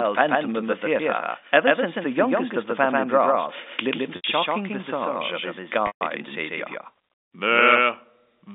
phantom of the theatre ever since the youngest of the family brass glimpsed the shocking visage of his guide and saviour. There,